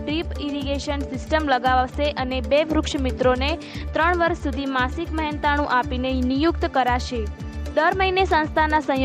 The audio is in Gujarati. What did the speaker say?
ડ્રીપ ઇરિગેશન સિસ્ટમ સિસ્ટમ લગાવશે અને બે વૃક્ષ મિત્રોને ત્રણ વર્ષ સુધી માસિક મહેનતાણું આપીને નિયુક્ત કરાશે દર મહિને સંસ્થાના